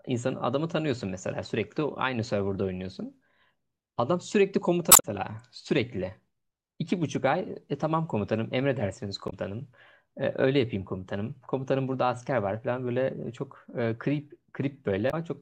insan adamı tanıyorsun mesela sürekli aynı serverda oynuyorsun. Adam sürekli komutanım mesela. Sürekli. İki buçuk ay. E, tamam komutanım, emredersiniz komutanım. E, öyle yapayım komutanım. Komutanım burada asker var falan böyle e, çok e, krip krip böyle ama çok